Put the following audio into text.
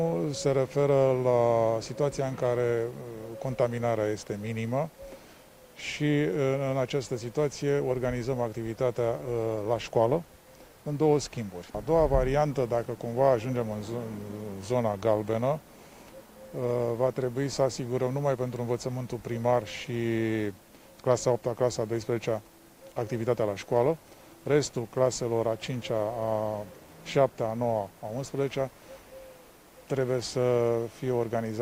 se referă la situația în care uh, contaminarea este minimă și uh, în această situație organizăm activitatea uh, la școală în două schimburi. A doua variantă, dacă cumva ajungem în zona galbenă, va trebui să asigurăm numai pentru învățământul primar și clasa 8 -a, clasa 12 -a, activitatea la școală, restul claselor a 5-a, a 7-a, a 9-a, a 11-a trebuie să fie organizați